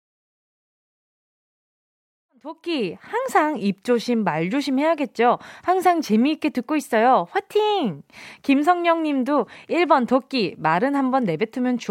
또 5478님은요. 1번 도끼 항상 입조심 말조심 해야겠죠. 항상 재미있게 듣고 있어요. 화팅! 김성령 님도 1번 도끼 말은 한번 내뱉으면 주워